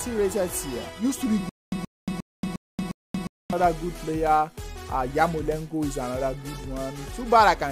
80 rated here. Used to be another good player. Uh, Yarmolenko is another good one. Too bad I can't